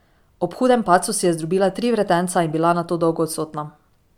Ob hudem padcu si je zdrobila tri vretenca in bila nato dolgo odsotna.